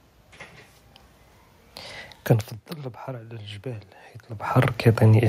קנפדל אלבהר עלא אלג'בל, חית אלבהר חית אלבהר קיעטיני